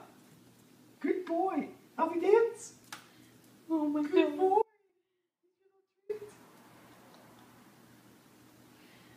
Good boy.